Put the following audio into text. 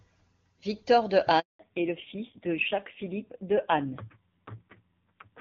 Victor De Haen est le fils de Jacques Philippe De Haen.